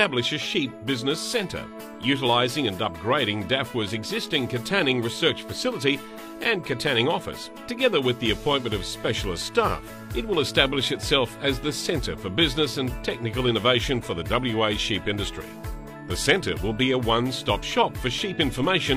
establish a sheep business centre, utilising and upgrading DAFWA's existing Katanning research facility and Katanning office. Together with the appointment of specialist staff, it will establish itself as the centre for business and technical innovation for the WA sheep industry. The centre will be a one-stop shop for sheep information,